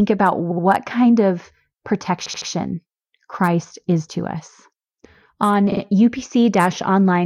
about what kind of protection Christ is to us on upc